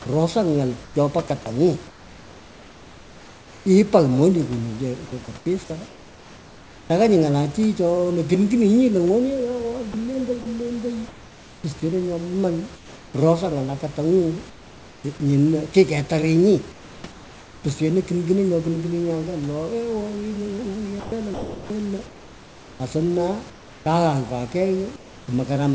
rosa ng'al chopo katang'u ipagh monekwu nyu kapisa, tuanyi ng'ala chi chona kunkuninyi lo ng'one ye nyo yi lentoi, lentoi. Pusteno nyomun rosa ng'ala katiang'u, nyino kiketaghinyi, pusteno kunkunigh nyo kunkuningi anga lo ewo ngono kepee lo, ngono kepee lo. Asna kaghaghkwakei, kumo karamach